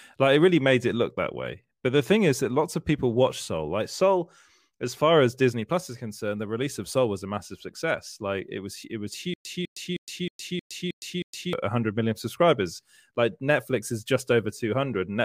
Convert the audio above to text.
like it really made it look that way. But the thing is that lots of people watch Soul. Like Soul, as far as Disney Plus is concerned, the release of Soul was a massive success. Like it was, it was huge 100 million subscribers. Like Netflix is just over 200, and